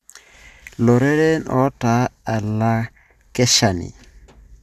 loreren ota olakeshani.